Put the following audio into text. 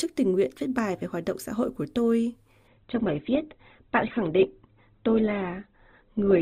chức tình nguyện viết bài về hoạt động xã hội của tôi. Trong bài viết, bạn khẳng định tôi là người